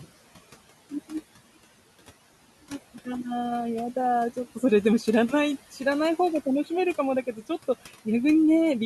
ああ、やだ。ちょっとそれ、でも知らない、知らない方が楽しめるかもだけど、ちょっと逆にね、び